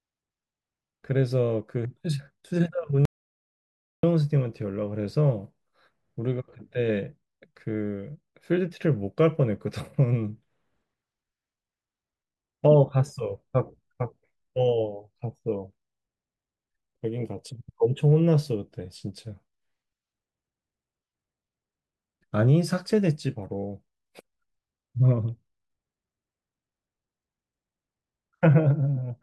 그래서 그 투자- 투자자분이 교정 선생님한테 연락을 해서 우리가 그때 그 필드트를 못 갈 뻔했거든. 어, 갔어. 가, 가, 어, 갔어. 가긴 갔지. 엄청 혼났어, 그때, 진짜. 아니, 삭제됐지, 바로. 어,